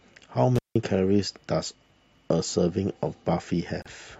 how many calories does a serving of Barfi have